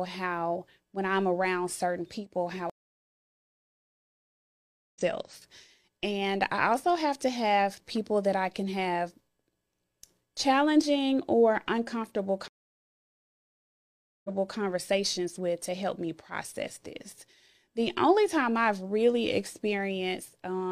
how when I'm around certain people how myself. And I also have to have people that I can have challenging or uncomfortable conversations with to help me process this. The only time I've really experienced